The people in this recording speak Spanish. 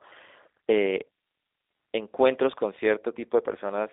eh, encuentros con cierto tipo de personas